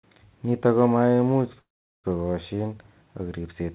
Nitok komaimuch kokoshin ak ribset